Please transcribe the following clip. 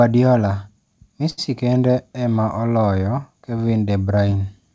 Guardiola: 'Messi kende ema oloyo Kevin de Bryne'